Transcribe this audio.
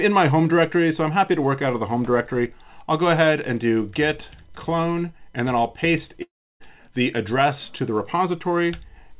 in my home directory, so I'm happy to work out of the home directory. I'll go ahead and do git clone and then I'll paste the address to the repository.